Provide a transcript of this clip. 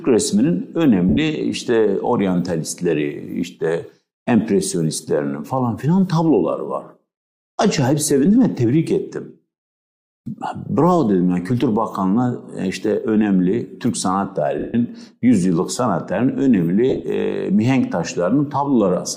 resminin önemli işte oryantalistleri, işte empresyonistlerinin falan filan tabloları var. Acayip sevindim ve tebrik ettim. Bravo dedim yani Kültür Bakanlığı e, işte önemli Türk sanat tarihinin, yüzyıllık sanat tarihinin önemli e, mihenk taşlarının tabloları asılı.